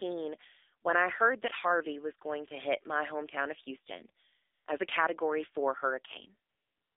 when I heard that Harvey was going to hit my hometown of Houston as a Category 4 hurricane.